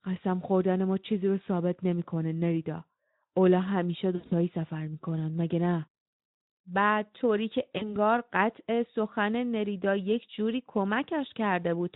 قسم خوردن ما چیزی رو ثابت نمیکنه نریدا اولا همیشه دوتایی سفر میکنند مگه نه بعد طوری که انگار قطع سخن نریدا یک جوری کمکش کرده بود